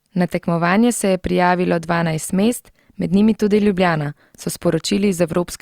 Na tekmovanje se je prijavilo dvanajst mest, med njimi tudi Ljubljana, so sporočili iz Evropske